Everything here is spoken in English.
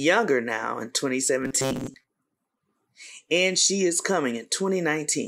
younger now in 2017, and she is coming in 2019.